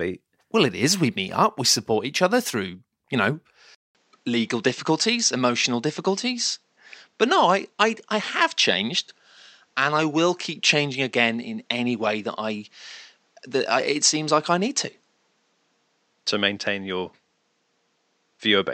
Well, it is. We meet up. We support each other through, you know, legal difficulties, emotional difficulties. But no, I, I, I have changed and I will keep changing again in any way that I that I, it seems like I need to to maintain your viewer